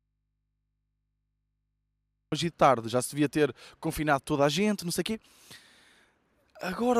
maior agido tarde, já se devia ter confinado toda a gente, não sei o quê. Agora,